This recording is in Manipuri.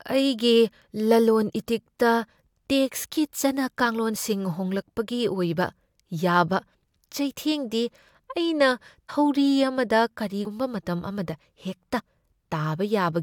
ꯑꯩꯒꯤ ꯂꯂꯣꯟ ꯏꯇꯤꯛꯇ ꯇꯦꯛꯁꯀꯤ ꯆꯠꯅ ꯀꯥꯡꯂꯣꯟꯁꯤꯡ ꯍꯣꯡꯂꯛꯄꯒꯤ ꯑꯣꯏꯕ ꯌꯥꯕ ꯆꯩꯊꯦꯡꯗꯤ ꯑꯩꯅ ꯊꯧꯔꯤ ꯑꯃꯗ ꯀꯔꯤꯒꯨꯝꯕ ꯃꯇꯝ ꯑꯃꯗ ꯍꯦꯛꯇ ꯇꯥꯕ ꯌꯥꯕꯒꯤ